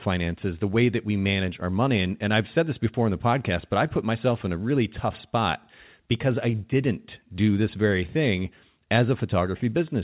finances, the way that we manage our money. And, and I've said this before in the podcast, but I put myself in a really tough spot because I didn't do this very thing as a photography business